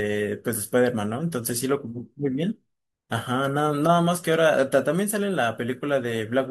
de, pues, de Spider-Man, ¿no? Entonces sí lo ocupó muy bien. Ajá, nada, nada más que ahora ta- también sale en la película de Black